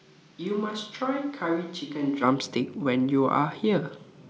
YOU must Try Curry Chicken Drumstick when YOU Are here